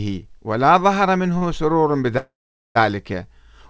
ولا ظهر منه سرور بذلك